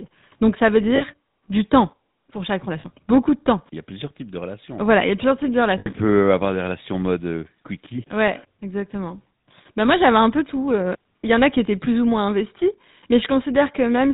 Donc, ça veut dire du temps pour chaque relation. Beaucoup de temps. Il y a plusieurs types de relations. Voilà, il y a plusieurs types de relations. Tu peux avoir des relations mode euh, quickie. Ouais, exactement. Bah moi, j'avais un peu tout. Euh, il y en a qui étaient plus ou moins investis, mais je considère que même